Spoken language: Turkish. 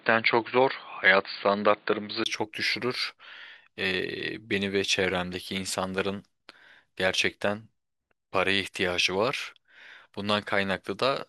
çok zor. Hayat standartlarımızı çok düşürür. E, beni ve çevremdeki insanların gerçekten paraya ihtiyacı var. Bundan kaynaklı da